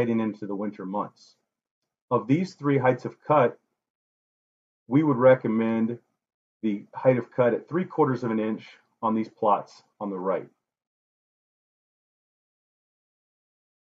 heading into the winter months. Of these three heights of cut, we would recommend the height of cut at three quarters of an inch on these plots on the right.